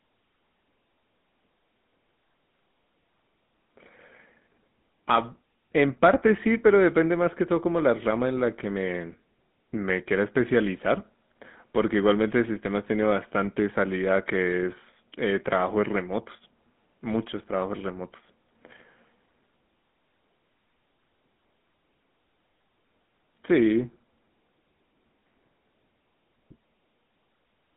a- en parte sí, pero depende más que todo como la rama en la que me, me quiera especializar. Porque igualmente el sistema tiene bastante salida que es eh, trabajos remotos, muchos trabajos remotos. Sí,